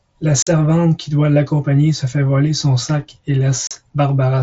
La servante qui doit l'accompagner se fait voler son sac et laisse Barbara